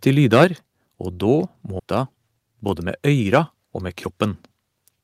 til lydar, og då må lytta både med øyra og med kroppen.